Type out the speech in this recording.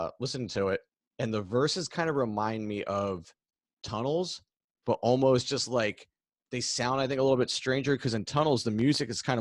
listening to it and the verses kind of remind me of tunnels but almost just like they sound i think a little bit stranger because in tunnels the music is kind of